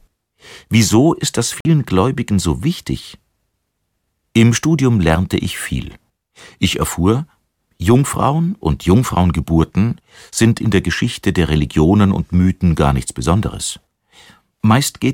Wieso ist das vielen Gläubigen so wichtig? Im Studium lernte ich viel. Ich erfuhr, Jungfrauen und Jungfrauengeburten sind in der Geschichte der Religionen und Mythen gar nichts Besonderes. Meist geht